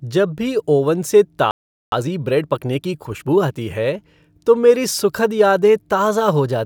जब भी ओवन से ताज़ी ब्रेड पकने की खुश्बू आती है तो मेरी सुखद यादें ताज़ा हो जाती